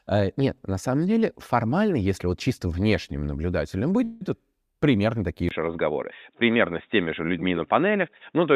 Э, нет, на самом деле, формально, если вот чисто внешним наблюдателем быть, это примерно такие же разговоры, примерно с теми же людьми на панелях, ну, то есть там,